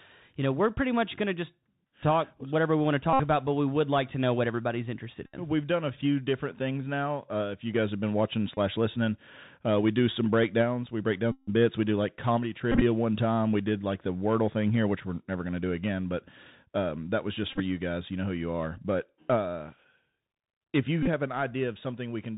You know, we're pretty much gonna just talk whatever we want to talk about, but we would like to know what everybody's interested in. We've done a few different things now. Uh, if you guys have been watching slash listening, uh, we do some breakdowns. We break down bits. We do like comedy trivia one time. We did like the Wordle thing here, which we're never going to do again, but um, that was just for you guys. You know who you are. But uh, if you have an idea of something we can